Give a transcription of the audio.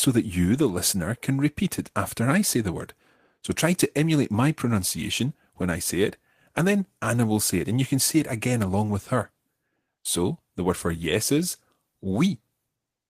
so that you, the listener, can repeat it after I say the word. So try to emulate my pronunciation when I say it, and then Anna will say it, and you can say it again along with her. So the word for yes is oui.